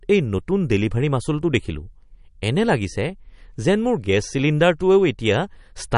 এই নতুন ডেলিভাৰী মাচুলটো দেখিলোঁ। এনে লাগিছে যেন মোৰ গেছ চিলিণ্ডাৰটোৱেও এতিয়া